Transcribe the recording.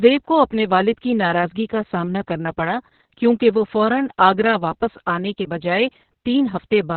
زیب کو اپنے والد کی ناراضگی کا سامنا کرنا پڑا کیونکہ وہ فوراََ آگرہ واپس آنے کہ بجائے تین ہفتے